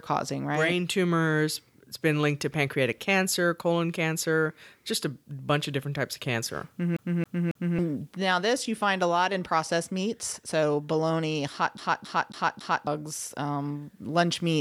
causing, right? Brain tumors, it's been linked to pancreatic cancer, colon cancer, just a bunch of different types of cancer. Mm-hmm. And now, this you find a lot in processed meats. So, bologna, hot dogs, um, lunch